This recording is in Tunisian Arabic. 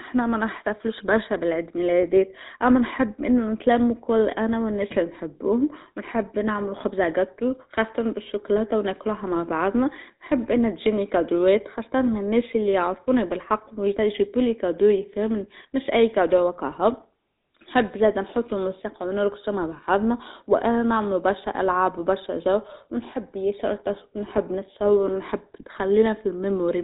حنا ما نحتفلوش برشا بالعيد ميلادات، أما نحب أن نتلموا كل أنا والناس اللي نحبهم ونحب نعمل خبزة جاتو خاصة بالشوكولاتة وناكلوها مع بعضنا، نحب أنها تجيني كادوات خاصة من الناس اللي يعرفونى بالحق وقتها يجيبولي كادو يفهمني مش اي كادو وكاهو، نحب زادا نحطو موسيقى ونرقصوا مع بعضنا أ نعملوا برشا ألعاب وبرشا جو ونحب يساطر ونحب نتصور ونحب تخلينا في الميمورى